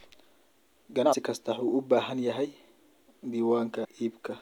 Ganacsi kastaa wuxuu u baahan yahay diiwaanada iibka.